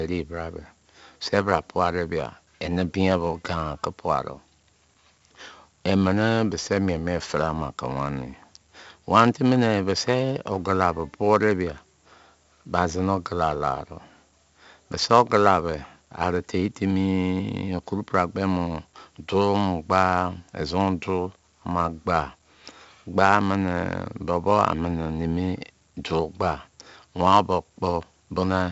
maybe, e bra do? Bisi bra pua de bia, eni bịẹẹ bo gari ki pua dọ. Imini bisi mien-mien firi ama ki weni yi. Weni timi ne bisi ogula bo bo de bia, ba zini opula la do. Bisi ogula be, ari tei timi, okurup eragbemo. Du o mo̱ gba. Izon du ama gba. Gba mini bo bo a mini nemi du̱ gba. Wan obo kpo boni